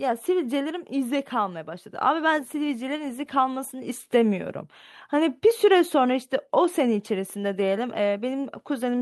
ya sivilcelerim izde kalmaya başladı. Abi ben sivilcelerin izi kalmasını istemiyorum. Hani bir süre sonra işte o sene içerisinde diyelim e, benim kuzenim